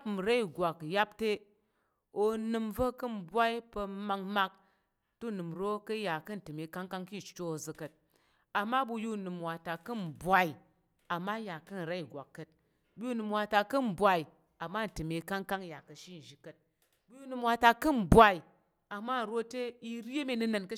nra ìgwak yap te onəm va ka̱ mbwai pa̱ makmak te unəm uro ka̱ ya ka̱ utəm i ang kang ki chu ozo kat ama bu yanim wata kan bwai ama aya kan nra igwak kat bu ya unimwata kan bwai ama atim ikang kang ya kashi nzhi kat bu ya unim wata kan bwai amanrote iri iyen nenen ka